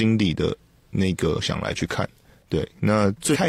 心里的那个想来去看。对，那最开